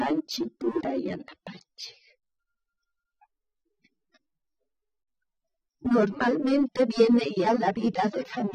ñukanchik pura yanapanchik normalmente vien ya la vida de